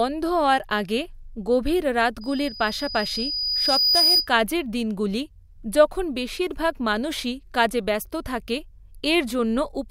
বন্ধ হওয়ার আগে গভীর রাতগুলির পাশাপাশি সপ্তাহের কাজের দিনগুলি, যখন বেশিরভাগ মানুষই কাজে ব্যস্ত থাকে, এর জন্য